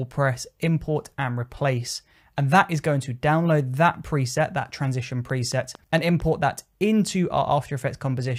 press import and replace. And that is going to download that preset, that transition preset, and import that into our After Effects composition